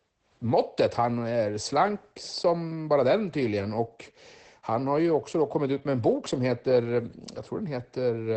måttet. Han är slank som bara den tydligen. Och han har ju också då kommit ut med en bok som heter, jag tror den heter